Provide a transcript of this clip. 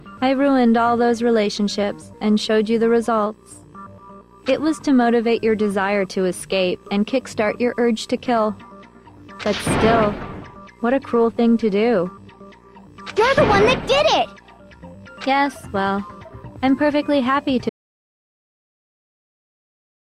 I ruined all those relationships and showed you the results. It was to motivate your desire to escape and kickstart your urge to kill. But still, what a cruel thing to do. You're the one that did it! Yes, well, I'm perfectly happy to